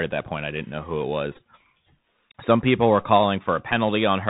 at that point. I didn't know who it was. Some people were calling for a penalty on